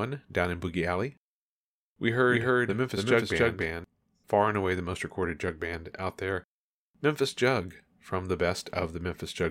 1 down in Boogie Alley. We heard the Memphis Jug Band, far and away the most recorded jug band out there. Memphis Jug from the best of the Memphis Jug